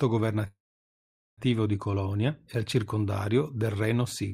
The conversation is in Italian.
governativo di Colonia e al circondario del Reno-Sieg.